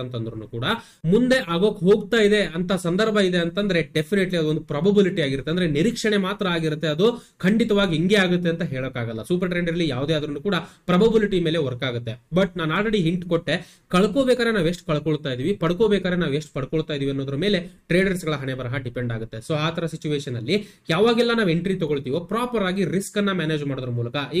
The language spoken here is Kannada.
ಅಂತಂದ್ರೂ ಕೂಡ ಮುಂದೆ ಆಗೋ ಹೋಗ್ತಾ ಇದೆ ಅಂತ ಸಂದರ್ಭ ಇದೆ ಅಂತಂದ್ರೆ ಡೆಫಿನೆಟ್ಲಿ ಅದೊಂದು ಪ್ರಾಬಬಿಲಿಟಿ ಆಗಿರುತ್ತೆ ಅಂದ್ರೆ ನಿರೀಕ್ಷಣೆ ಮಾತ್ರ ಆಗಿರುತ್ತೆ ಅದು ಖಂಡಿತವಾಗಿ ಹಿಂಗೆ ಆಗುತ್ತೆ ಅಂತ ಹೇಳೋಕ್ಕಾಗಲ್ಲ ಸೂಪರ್ ಅಲ್ಲಿ ಯಾವುದೇ ಆದ್ರೂ ಕೂಡ ಪ್ರಾಬಬಿಲಿಟಿ ಮೇಲೆ ವರ್ಕ್ ಆಗುತ್ತೆ ಬಟ್ ನಾನು ಆಲ್ರೆಡಿ ಹಿಂಟ್ ಕೊಟ್ಟೆ ಕಳ್ಕೋಬೇಕಾದ್ರೆ ನಾವು ಎಷ್ಟು ಕಳ್ಕೊಳ್ತಾ ಇದೀವಿ ಪಡ್ಕೋಬೇಕಾದ್ರೆ ನಾವು ಎಷ್ಟು ಪಡ್ಕೊಳ್ತಾ ಇದೀವಿ ಅನ್ನೋದ್ರ ಮೇಲೆ ಟ್ರೇಡರ್ಸ್ ಗಳ ಹಣೆ ಬರಹ ಡಿಪೆಂಡ್ ಆಗುತ್ತೆ ಸೊ ಆ ತರ ಸಿಚುವೇಶನ್ ಅಲ್ಲಿ ಯಾವಾಗೆಲ್ಲ ನಾವು ಎಂಟ್ರಿ ತಗೊಳ್ತೀವೋ ಪ್ರಾಪರ್ ಆಗಿ ರಿಸ್ಕ್ ಅನ್ನ ಮ್ಯಾನೇಜ್ ಮಾಡೋದ್ರ ಮೂಲಕ